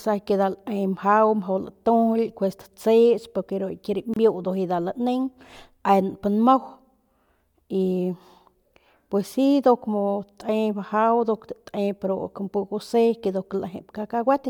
ahi que nda ne mjau mjau latujuly stasits ru ki ramiu y bijiy nda laneng nenp nmau y pues si nduk mu te bajau nduk statep ru kapugusi ke nduk lejep cacahuate